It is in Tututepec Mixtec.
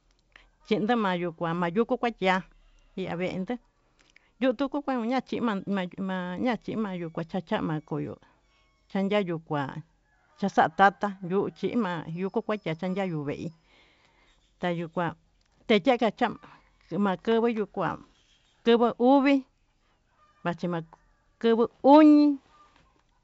chindo ma'ya mayuku kua chiá chiavendu yuu tuku kua chiman ma'a ma'a machivañu kuachava koyo'ó anya yuu kua acha'a tata yo'ó kuu chima'a kuchan chachiá kuyuu kué tayuu kuá keya'a kachán ximakuyu yuu kuán xima'a kuu vii machiva kuvuu uñi,